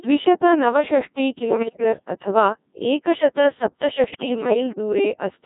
द्विशतनवषष्टि कि.मी. अथवा एकशतसप्तषष्टि मैल् दूरे अस्ति